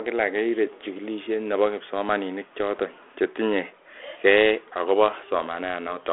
kila keibe chikilishet nebo kipsomaninik chotok chetinye kei ako bo somanet notok.